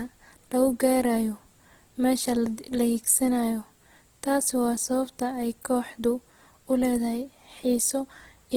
lagu gaarayo meesha la hiigsanayo. Taasi waa sababta ay kooxdu u leedahay xiiso